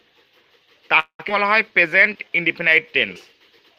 তাকে বলা হয় প্রেজেন্ট ইন্ডিফিনাইট টেন্স